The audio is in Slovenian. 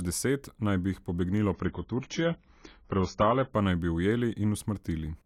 deset naj bi jih pobegnilo preko Turčije, preostale pa naj bi ujeli in usmrtili.